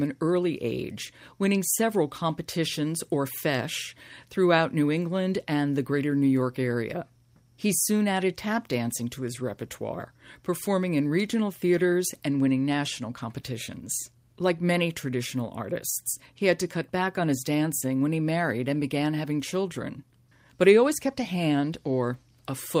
an early age, winning several competitions or feis throughout New England and the greater New York area. He soon added tap dancing to his repertoire, performing in regional theaters and winning national competitions. Like many traditional artists, he had to cut back on his dancing when he married and began having children. But he always kept a hand or a foot